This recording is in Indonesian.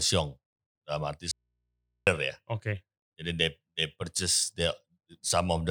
negosiong dalam arti trader ya. Oke. Okay. Jadi they they purchase the some of